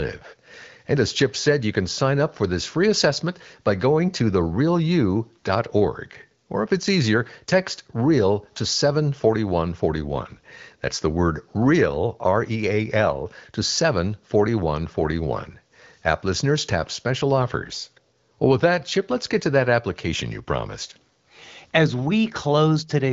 live. And as Chip said, you can sign up for this free assessment by going to therealyou.org. Or if it's easier, text REAL to 74141. That's the word REAL, R E A L, to 74141. App listeners tap special offers. Well, with that, Chip, let's get to that application you promised. As we close today's